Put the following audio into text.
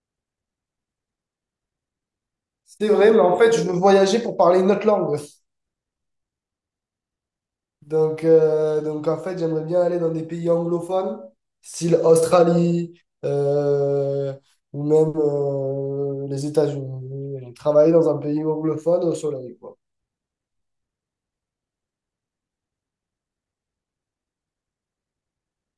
c'est vrai, mais en fait, je veux voyager pour parler une autre langue. Donc, euh, donc en fait, j'aimerais bien aller dans des pays anglophones, style Australie, euh, ou même euh, les États-Unis. Travailler dans un pays anglophone au soleil, quoi.